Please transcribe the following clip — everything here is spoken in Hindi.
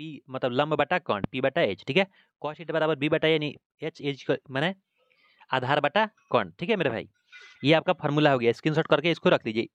पी मतलब लंब बटा कर्ण पी बटा एच ठीक है कॉस थीटा बराबर बी बटा यानी एच एच मैंने आधार बटा कौन ठीक है मेरे भाई ये आपका फॉर्मूला हो गया स्क्रीनशॉट करके इसको रख दीजिए